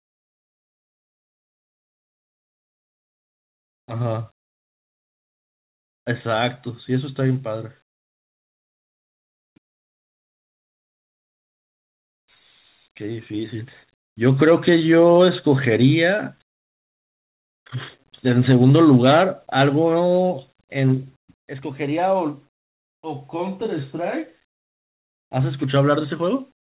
ajá, exacto. Sí, eso está bien padre. S- Qué difícil. Yo creo que yo escogería, en segundo lugar, algo en... Escogería o, o Counter-Strike. ¿Has escuchado hablar de ese juego?